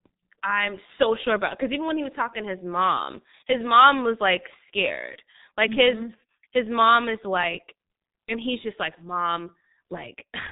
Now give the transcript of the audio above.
I'm so sure about because even when he was talking his mom, his mom was like scared. Like mm-hmm. his his mom is like, and he's just like, mom, like